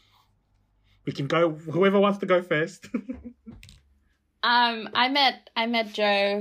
We can go. Whoever wants to go first. um, I met I met Joe.